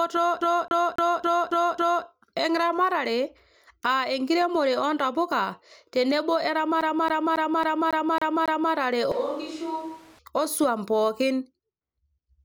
dupoto eramatare aa enkiremore oontapuka tenebo oeramatare oonkishu oswam pookin